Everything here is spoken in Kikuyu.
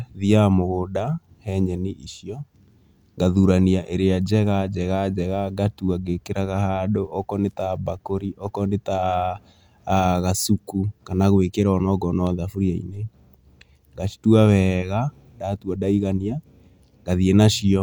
thiaga mũgũnda he nyeni icio, ngathurania ĩrĩa njega njega ngatua ngĩkĩraga handũ okorwo nĩ ta mbakũri, okorwo nĩ ta, gacuku kana gwĩkĩra o na okorwo nĩ thaburia-inĩ, ngacitua wega, ndatua ndaigania, ngathiĩ nacio